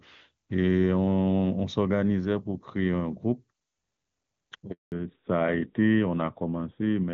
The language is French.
Et on, on s'organisait pour créer un groupe. Euh, ça a été, on a commencé, mais